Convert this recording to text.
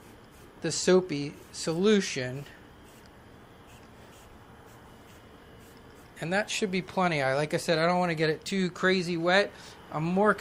the soapy solution. And that should be plenty. I Like I said, I don't want to get it too crazy wet. I'm more